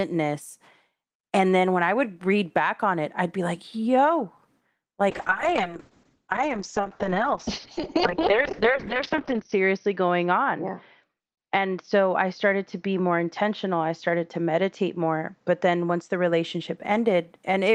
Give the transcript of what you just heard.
presentness and then when I would read back on it, I'd be like, yo, like I am I am something else. like there's there's there's something seriously going on. Yeah. And so I started to be more intentional. I started to meditate more. But then once the relationship ended, and it,